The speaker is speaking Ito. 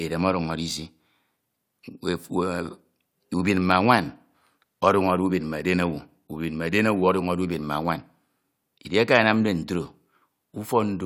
edem ọduñore isa. usim mme nwam. ọdufore ubin mme den owu. utia mme eden owu eduñore ubin mme anwam ediekesanamde ntro ufak nda